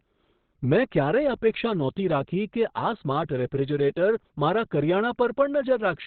મેં ક્યારેય અપેક્ષા નહોતી રાખી કે આ સ્માર્ટ રેફ્રિજરેટર મારા કરિયાણા પર પણ નજર રાખશે.